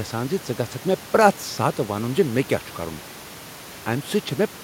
یژھان ژٕ گژھکھ مےٚ پرٛیتھ ساتہٕ ونن ز مےٚ کیٛاہ چھ کرن۔ امہ سۭتۍ چھ مےٚ